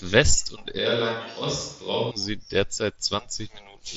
und Erlangen-Ost brauchen Sie derzeit zwanzig Minuten